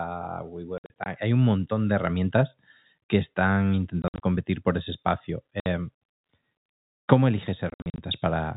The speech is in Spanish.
está WeWeb, hay un montón de herramientas que están intentando competir por ese espacio. Em, ¿Cómo eliges herramientas para